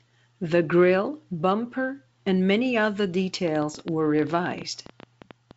The grill, bumper and many other details were revised.